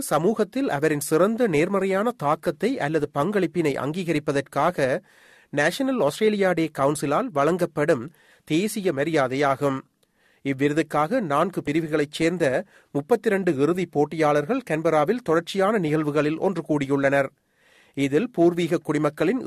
சமூகத்தில் அவரின் சிறந்த நேர்மறையான தாக்கத்தை அல்லது பங்களிப்பினை அங்கீகரிப்பதற்காக நேஷனல் ஆஸ்திரேலியா டே கவுன்சிலால் வழங்கப்படும் தேசிய மரியாதையாகும் இவ்விருதுக்காக நான்கு பிரிவுகளைச் சேர்ந்த முப்பத்தி இரண்டு இறுதிப் போட்டியாளர்கள் கன்பராவில் தொடர்ச்சியான நிகழ்வுகளில் ஒன்று கூடியுள்ளனர் இதில் பூர்வீக குடிமக்களின்